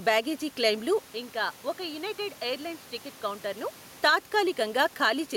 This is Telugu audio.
బ్యాగేజీ క్లెయిమ్లు ఇంకా ఒక యునైటెడ్ ఎయిర్లైన్స్ టికెట్ కౌంటర్ను తాత్కాలికంగా ఖాళీ